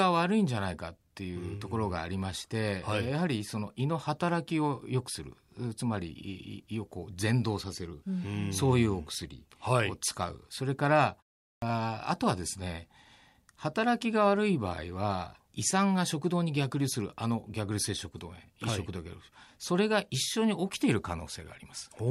が悪いんじゃないかっていうところがありまして、はい、やはりその胃の働きを良くするつまり胃をこう前動させるそういうお薬を使う、はい、それからああとはですね働きが悪い場合は胃酸が食道に逆流するあの逆流性食道炎胃食道逆流、はい、それが一緒に起きている可能性があります